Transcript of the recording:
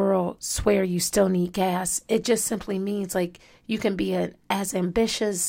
world, swear you still need gas. It just simply means like you can be an, as ambitious